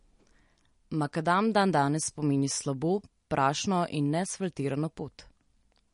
Makadam dandanes pomeni slabo, prašno in neasfaltirano pot.